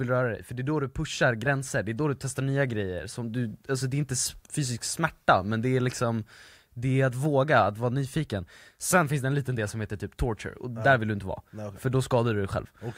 vill röra dig, för det är då du pushar gränser, det är då du testar nya grejer som du, alltså det är inte fysisk smärta men det är liksom det är att våga, att vara nyfiken. Sen finns det en liten del som heter typ torture, och Nej. där vill du inte vara. Nej, okay. För då skadar du dig själv. Okay.